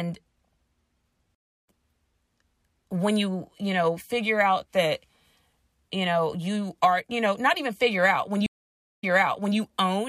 when you, you know, figure out that you know, you are, you know, not even figure out when you own